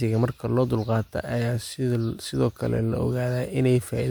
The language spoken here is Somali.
marka loo dulqaato ayaa sidoo kale la ogaaday inay faa'iido